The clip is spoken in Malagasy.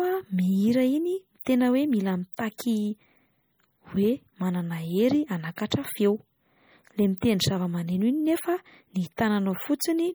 a mihira iny tena hoe mila mitaky- hoe manana hery hanakatra feo, le mitendry zava-maneno iny nefa ny tànana fotsiny